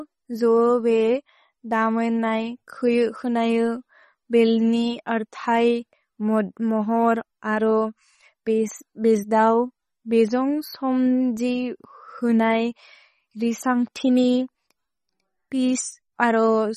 जोबे दमेनै खोएहो हुनयु। भेल्नि अर्थै मोद्मोहोर् अरो बेस्दौ बेसोन्ग् सोम्जिहुनै रिसन्ग्तिनि पिस् अरो